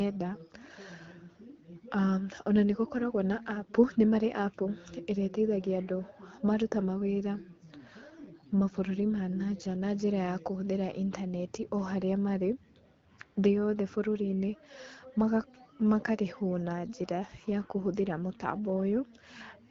ng'enda ona nĩgũkoragwo na apu, nĩmarĩ apu ĩrĩa ĩteithagia andũ maruta mawĩra mabũrũri-inĩ ma nanja na njĩra ya kũhũthĩra intaneti o harĩa marĩ thĩ yothe bũrũri-inĩ, makarĩhwo na njĩra ya kũhũthĩra mũtambo ũyũ.